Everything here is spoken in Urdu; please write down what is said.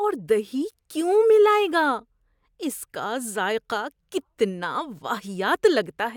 اور دہی کیوں ملائے گا؟ اس کا ذائقہ کتنا واہیات لگتا